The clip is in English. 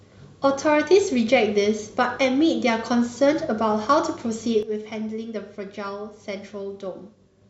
authorities reject this but admit they are concerned about how to proceed with handling the fragile central dome